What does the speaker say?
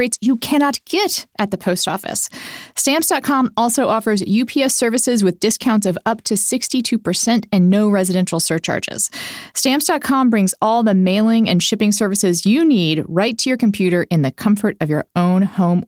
rates you cannot get at the post office. Stamps.com also offers UPS services with discounts of up to 62% and no residential surcharges. Stamps.com brings all the mailing and shipping services you need right to your computer in the comfort of your own home